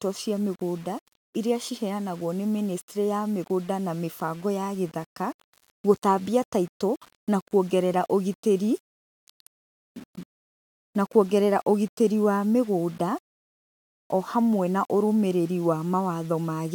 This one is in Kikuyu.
cia mĩgũnda iria ciheanagwo nĩ Ministry ya mĩgũnda na mĩbango ya gĩthaka gũtambia title na kũongerera ũgitĩri, na kũongerera ũgitĩri wa mĩgũnda o hamwe na ũrũmĩrĩri wa mawatho ma